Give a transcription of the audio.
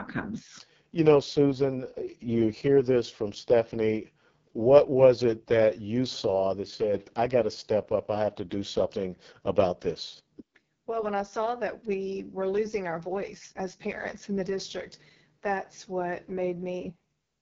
outcomes. You know, Susan, you hear this from Stephanie. What was it that you saw that said, I got to step up, I have to do something about this? Well, when I saw that we were losing our voice as parents in the district, that's what made me,